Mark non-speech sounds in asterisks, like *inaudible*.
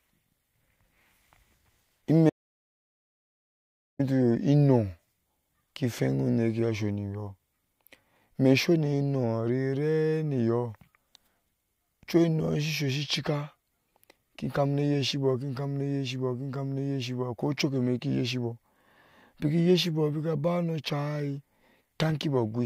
*noise* ime, miti ki hwenyi unekeye sha soniyo, mesonin no rireniyo ameshiso shi cikka, kin kamine yeshibɔ kin kamine yeshibo kin kamine yeshibɔ, akoi ocukkenme kin sheshibɔ biki yeshibo bikaba no cai tankibɔ agoi,